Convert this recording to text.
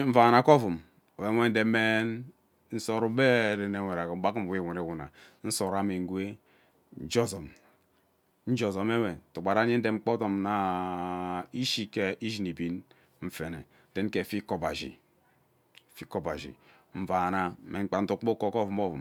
nvana gee ovum we den mmee usoro ugba rene nwet aghum ugba rene nwet aghum ugba agum we iwune iwune nsora ngwe uge ozom uge ozom uwe ukwuranye nren kpa odomnaaa ishike ishin ibin ufene then efia ikobasi nvana mme gba ukwa uduk gba uko gee ovum ovum